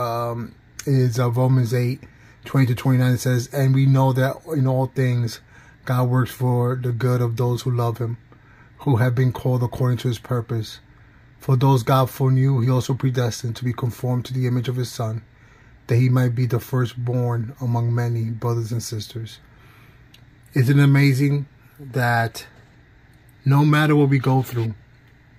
um, is uh, romans 8 20 to 29 it says and we know that in all things god works for the good of those who love him who have been called according to his purpose for those god foreknew he also predestined to be conformed to the image of his son that he might be the firstborn among many brothers and sisters isn't it amazing that no matter what we go through,